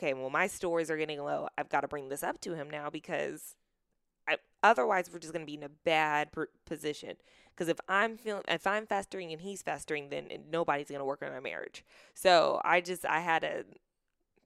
well my stores are getting low. I've got to bring this up to him now because I, otherwise we're just going to be in a bad position because if I'm feeling if I'm festering and he's festering then nobody's going to work on our marriage. So I just I had to